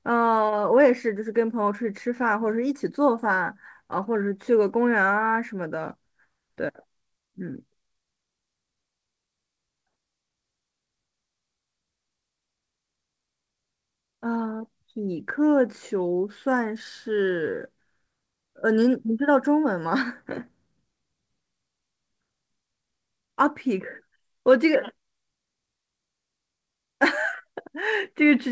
呃，我也是，就是跟朋友出去吃饭，或者是一起做饭啊，或者是去个公园啊什么的。对。嗯，啊、匹克球算是，呃，您您知道中文吗？啊，匹克，我这个 这个直